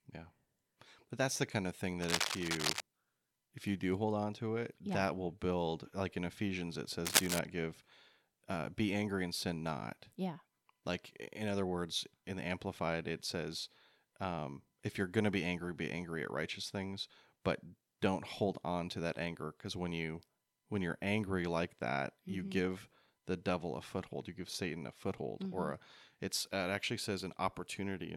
Yeah. But that's the kind of thing that if you if you do hold on to it, yeah. that will build. Like in Ephesians, it says, "Do not give, uh, be angry and sin not." Yeah. Like in other words, in the Amplified, it says, um, "If you're gonna be angry, be angry at righteous things, but don't hold on to that anger because when you when you're angry like that, mm-hmm. you give." the devil a foothold. You give Satan a foothold, mm-hmm. or a, it's it actually says an opportunity